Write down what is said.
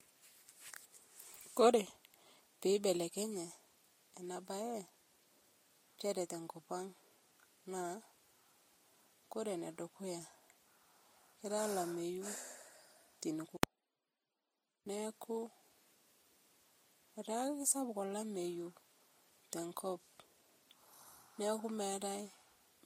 Kore peeibelekenye ena bae nchere tenkopang naa kore enedukuya ketaa olameyu. Neeku etaa ake sapuk olameyu tenkop, newku meetae,